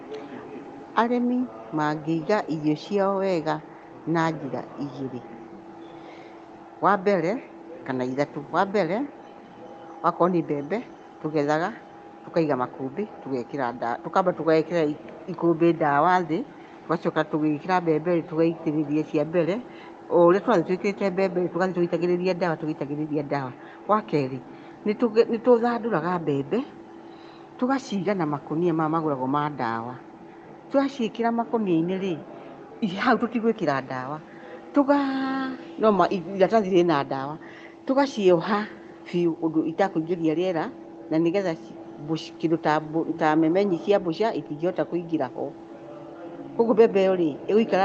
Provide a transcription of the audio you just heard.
Arĩmi maingĩiga irio ciao wega na njĩra igĩrĩ, wambere, kana ithatũ, wambere, wakorwo nĩ mbembe tũgethaga tũkaiga makũmbĩ tũgekĩra ndawa, tũkamba tũgekĩra ikũmbĩ ndawa thĩ, tũgacoka tũgĩkĩra mbembe-rĩ, tũgaitĩrĩria cia mbere. O ũrĩa tũrathiĩ twĩkĩrĩte mebembe tũgathiĩ tũgĩitagíĩĩria ndawa tũgĩitagĩrĩria ndawa. Wakerĩ, nĩtũthandũraga mbembe tũgaciga na makũnia maya magũragwo ma ndawa. Twaciĩkĩra makũnia-inĩ rĩ, githĩ hau tũtigwĩkĩra ndawa, tũgaa no ma iratathi rĩna ndawa, tũgacioha biũ ũndũ itakũingĩria rĩera nĩgetha ci kĩndũ ta memenyi cia mbũca itingĩhota kũingĩra ho. Kuoguo mebmbe ĩyo-rĩ, ĩgũikara